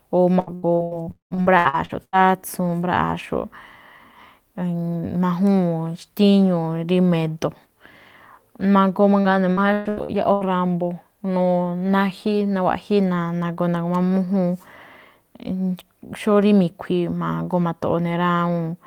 O magoo nu̱mbraꞌáaxo̱ꞌ xtáso̱n, nu̱mbraꞌaa̱xo̱ꞌ, najúwúun xtíñuu̱ rí me̱do̱. Magoo mangaa nu̱ne̱ májánxo̱ꞌ ya̱ꞌo̱ ra̱mbo̱, nawaꞌjíi̱ nagoo na̱gu̱ma mújúun, xó rí mi̱khui̱i̱ ma̱goo mato̱ꞌo̱ rawuu̱n ne.